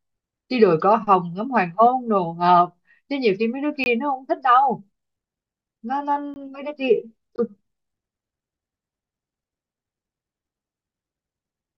chứ đồi có hồng ngắm hoàng hôn đồ ngợp chứ nhiều khi mấy đứa kia nó không thích đâu nó nó mấy đứa kia tôi-